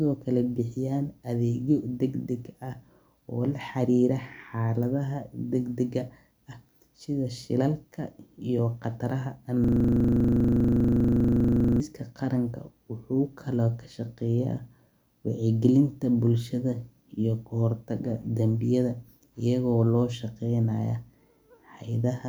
tuugyada, xakadaha dagdaga ah, boliska wuxuu ka shaqeeya wac yi galinta bulshada.